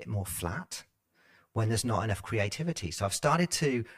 more flat when there's not enough creativity. So I've started to